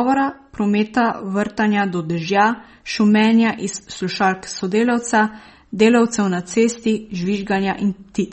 govora, prometa, vrtanja do dežja, šumenja iz slušalk sodelavca, delavcev na cesti, žvižganja in ptic.